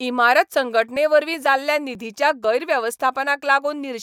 इमारत संघटनेवरवीं जाल्ल्या निधीच्या गैरव्यवस्थापनाक लागून